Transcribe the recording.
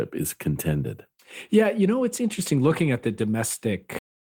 is contended yeah you know it's interesting looking at the domestic